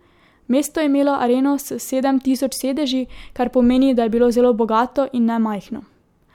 Mesto je imelo areno s sedem tisoč sedeži, kar pomeni, da je bilo zelo bogato in ne majhno.